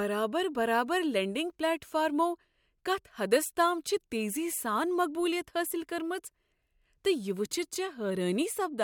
برابر برابر لینڈنگ پلیٹ فارمَو کتھ حدس تام چھ تیزی سان مقبولیت حٲصل کٕرمژ، تہ وچھِتھ چھےٚ حیرٲنی سپدان۔